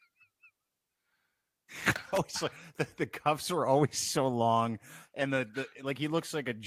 always the, the, cuffs are always so long and the, the like he looks like a